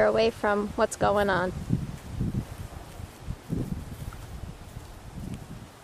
away from what's going on.